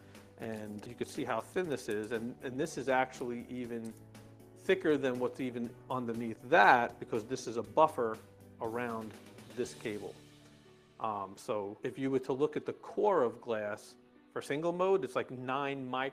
And you can see how thin this is, and, and this is actually even thicker than what's even underneath that because this is a buffer around this cable. Um, so if you were to look at the core of glass, for single mode, it's like nine